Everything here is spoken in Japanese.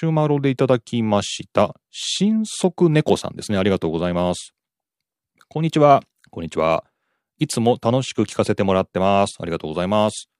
ュマロでいただきました、新速猫さんですね。ありがとうございます。こんにちは。こんにちは。いつも楽しく聞かせてもらってます。ありがとうございます。